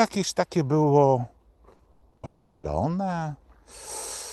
jakieś takie było podzielone.